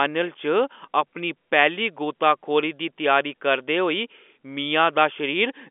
final च अपनी पैह्‌ली गोताखोरी दी त्यारी करदे होई मिया दा शरीर